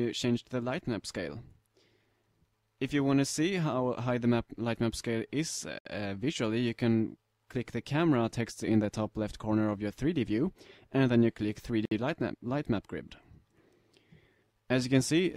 you change the light map scale if you want to see how high the map, light map scale is uh, visually, you can click the camera text in the top left corner of your 3D view, and then you click 3D light map, light map grid. As you can see,